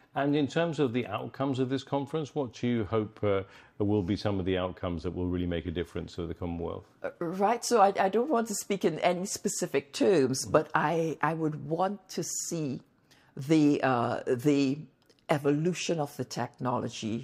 And in terms of the outcomes of this conference, what do you hope uh, will be some of the outcomes that will really make a difference to the Commonwealth? Uh, right. So I, I don't want to speak in any specific terms, mm but I, I would want to see the, uh, the evolution of the technology